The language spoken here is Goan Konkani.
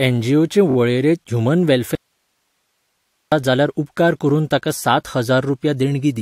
एनजीओचे वळेरेंत ह्यूमन वॅलफॅर जाल्यार उपकार करून ताका सात हजार रुपया देणगी दी.